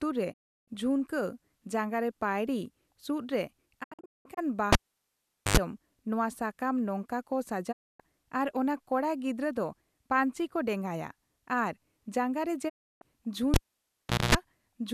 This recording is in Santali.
ᱨᱮ ᱡᱷᱩᱱᱠᱟᱹ ᱡᱟᱜᱟᱸᱨᱮ ᱯᱟᱺᱭᱲᱤ ᱥᱩᱫ ᱨᱮ ᱟᱭᱢᱟ ᱞᱮᱠᱟᱱ ᱵᱟᱦᱟ ᱤᱱᱟᱹᱛᱟᱭᱚᱢ ᱱᱚᱣᱟ ᱥᱟᱠᱟᱢ ᱱᱚᱝᱠᱟ ᱠᱚ ᱥᱟᱡᱟᱜᱼᱟ ᱟᱨ ᱚᱱᱟ ᱠᱚᱲᱟ ᱜᱤᱫᱽᱨᱟᱹ ᱫᱚ ᱯᱟᱺᱧᱪᱤᱠᱚ ᱰᱮᱸᱜᱟᱭᱟ ᱟᱨ ᱡᱟᱸᱜᱟ ᱨᱮ ᱡᱷᱩᱱ